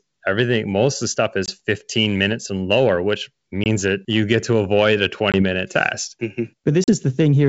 everything, most of the stuff is 15 minutes and lower, which means that you get to avoid a 20 minute test. Mm-hmm. But this is the thing here